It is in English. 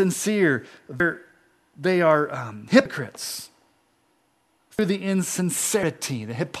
insincere. They're, they are um, hypocrites through the insincerity, the